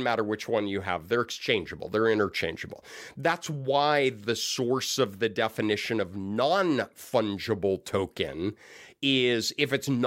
matter which one you have. They're exchangeable, they're interchangeable. That's why the source of the definition of non-fungible token is if it's